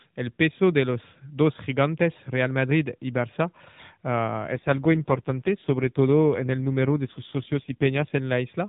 el peso de los dos gigantes, Real Madrid y Barça, eh, es algo importante, sobre todo en el número de sus socios y peñas en la isla.